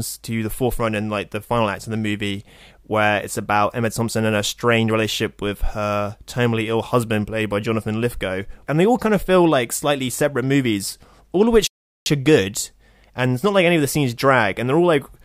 to the forefront in like the final act of the movie, where it's about Emma Thompson and her strained relationship with her terminally ill husband, played by Jonathan Lithgow. And they all kind of feel like slightly separate movies, all of which are good. And it's not like any of the scenes drag, and they're all like